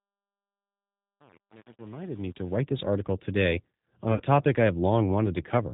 They had a good point, and it has reminded me to write this article today on a topic I have long wanted to cover